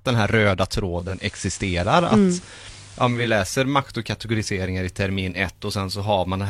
den här röda tråden existerar. Att mm. vi läser makt och kategoriseringar i termin 1 och sen så har man den